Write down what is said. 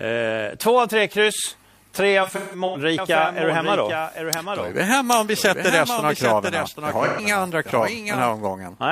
Eh, två av tre kryss, tre av fem målrika. Är du hemma då? Då är vi hemma om vi sätter resten av kraven. Vi har inga andra krav den här omgången. Nej,